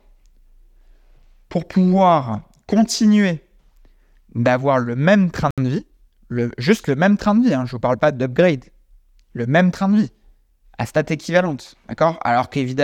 pour pouvoir continuer d'avoir le même train de vie, juste le même train de vie, hein, je ne vous parle pas d'upgrade, le même train de vie, à stat équivalente. D'accord Alors qu'évidemment,